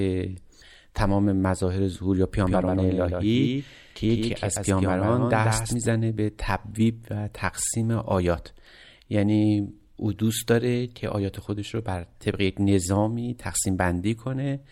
تمام مظاهر ظهور یا پیانبران الهی که یکی از پیانبران دست میزنه به تبویب و تقسیم آیات یعنی او دوست داره که آیات خودش رو بر طبق یک نظامی تقسیم بندی کنه